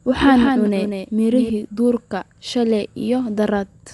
waxaan cunne miraha durka shaley iyo darad